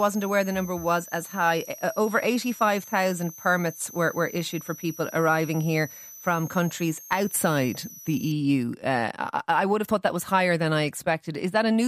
wasn't aware the number was as high. Uh, uh, over 85,000 permits were, were issued for people arriving here from countries outside the EU. Uh, I would have thought that was higher than I expected. Is that a new